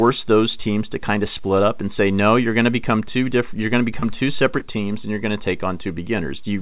those teams to kind of split up and say, no, you're going to become two different, you're going to become two separate teams, and you're going to take on two beginners? Do you